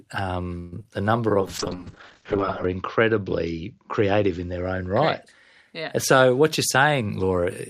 um, the number of them who are incredibly creative in their own right. Correct. Yeah. So what you're saying, Laura, it